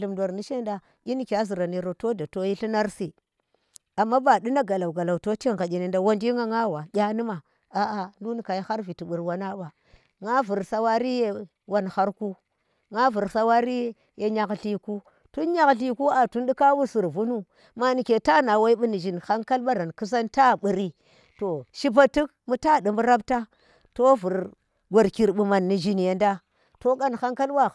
ilum doro ndi shenda kyi ni kya ziran yoro toyi llurarsi amma badina galau galau to chin gha yi enda wanji nga nga wa kya numa? nduk ndika yi har viti bur wanang wa nga vur sawari ye won harku nga vur sawari ye nyallirku. Tun nyahllirku a tundi kawu survonu manike tana wai wu ni zhin hankal wu nuzhim kusan ta buri to shipa tik mu tadi bu raftan to vur ghurkir bu man ni zhin yenda to ghan hankal bagha.